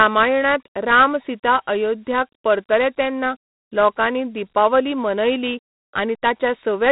रामायणांत राम सीता अयोध्याक परतले तेन्ना लोकांनी दीपावली मनयली आनी ताच्या सव्या